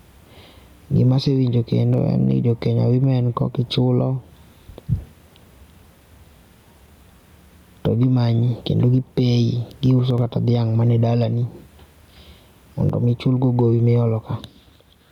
Gi ma asewinjo kendo en ni jo Kenya women kok ichulo to gibiro gi manyi kendo gi peyi, gi uso kata dhiang' man dalani mondo mi chulgo go gowi mi olo.